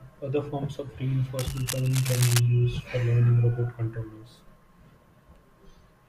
other forms of reinforcement learning can be used for learning robot controllers.